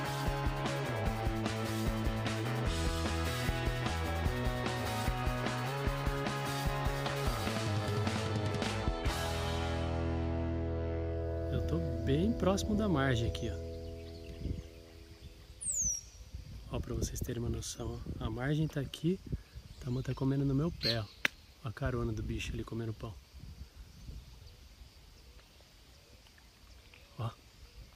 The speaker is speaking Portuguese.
próximo da margem aqui, ó. Ó, pra vocês terem uma noção, ó. a margem tá aqui, tá, a tamu tá comendo no meu pé, ó. A carona do bicho ali comendo pão. Ó.